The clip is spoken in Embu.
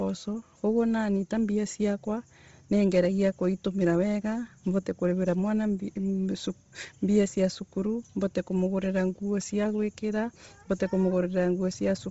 mboso koguo nanyita mbia siakwa ringeragia kuitumira wega note kuririta mwana mbia sia sukulu. mbote kumugurira nguo sia guikira mbote kumugurira nguo sia